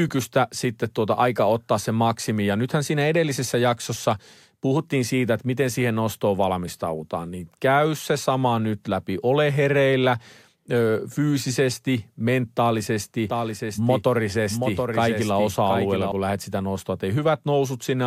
kyykystä sitten tuota aika ottaa se maksimi. Ja nythän siinä edellisessä jaksossa puhuttiin siitä, että miten siihen nostoon valmistautaan. Niin käy se sama nyt läpi. Ole hereillä ö, fyysisesti, mentaalisesti, motorisesti kaikilla osa-alueilla, kun lähdet sitä nostoa. Tee hyvät nousut sinne